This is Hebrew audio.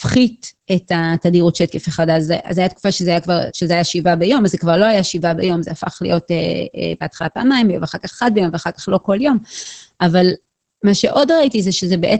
להפחית את התדירות של התקף החרדה. אז, אז הייתה תקופה שזה היה כבר, שזה היה שבעה ביום, אז זה כבר לא היה שבעה ביום, זה הפך להיות אה, אה, בהתחלה פעמיים ביום, ואחר כך אחד ביום, ואחר כך לא כל יום. אבל מה שעוד ראיתי זה שזה